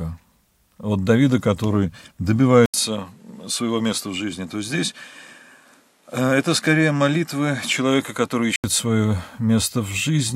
вот Давида, который добивается своего места в жизни, то здесь э, это скорее молитвы человека, который ищет свое место в жизни,